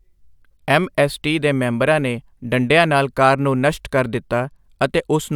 MST. ਦੇ ਮੈਂਬਰਾਂ ਨੇ ਡੰਡਿਆਂ ਨਾਲ ਕਾਰ ਨੂੰ ਨਸ਼ਟ ਕਰ ਦਿੱਤਾ ਅਤੇ ਉਸ